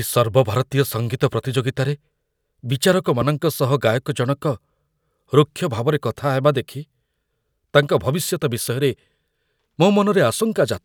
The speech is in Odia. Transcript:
ସର୍ବଭାରତୀୟ ସଙ୍ଗୀତ ପ୍ରତିଯୋଗିତାରେ ବିଚାରକମାନଙ୍କ ସହ ଗାୟକଜଣକ ରୁକ୍ଷ ଭାବରେ କଥା ହେବା ଦେଖି ତାଙ୍କ ଭବିଷ୍ୟତ ବିଷୟରେ ମୋ ମନରେ ଆଶଙ୍କା ଜାତ